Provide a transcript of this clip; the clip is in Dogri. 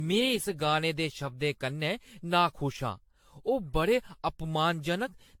में इस गाने दे शब्दें कन्नै नाखुश आं। ओह् बड़े अपमानजनक